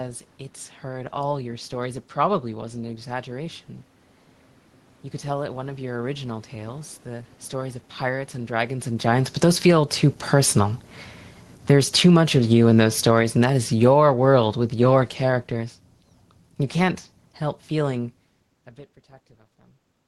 says it's heard all your stories, it probably wasn't an exaggeration. You could tell it one of your original tales, the stories of pirates and dragons and giants, but those feel too personal. There's too much of you in those stories, and that is your world with your characters. You can't help feeling a bit protective of them.